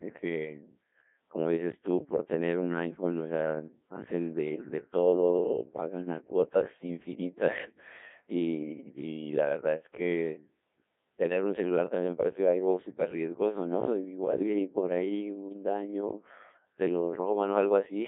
que, como dices tú, por tener un iPhone, o sea, hacen de, de todo, pagan a cuotas infinitas y, y la verdad es que Tener un celular también me pareció algo súper riesgoso, ¿no? Igual y por ahí un daño te lo roban o algo así